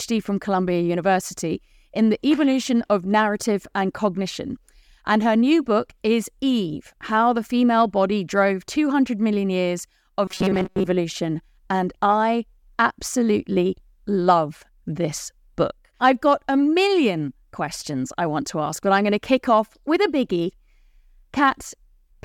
from Columbia University in the evolution of narrative and cognition. And her new book is Eve How the Female Body Drove 200 Million Years of Human Evolution. And I absolutely love this book. I've got a million questions I want to ask, but I'm going to kick off with a biggie. Cat,